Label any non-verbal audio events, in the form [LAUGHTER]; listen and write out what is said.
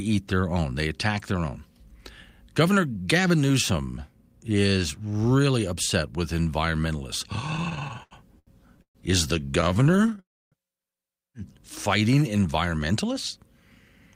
eat their own. They attack their own. Governor Gavin Newsom is really upset with environmentalists. [GASPS] is the governor fighting environmentalists?